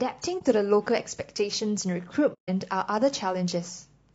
adapting to the local expectations and recruitment are other challenges